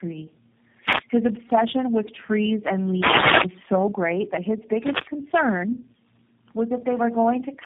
tree. His obsession with trees and leaves was so great that his biggest concern was if they were going to